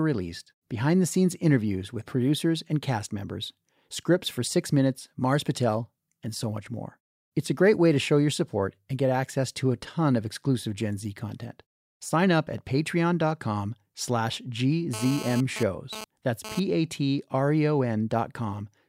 released, behind the scenes interviews with producers and cast members, scripts for Six Minutes, Mars Patel, and so much more. It's a great way to show your support and get access to a ton of exclusive Gen Z content. Sign up at patreon.com slash GZM shows. That's P-A-T-R-E-O-N dot com